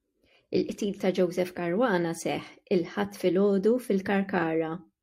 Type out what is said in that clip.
Il-qtil ta' Joseph Caruana seħħ il-Ħadd filgħodu fil-Kalkara.